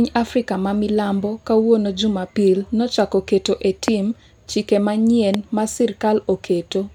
Afrika ma milambo kawuono Jumapil nochako keto e tim chike manyien ma sirkal oketo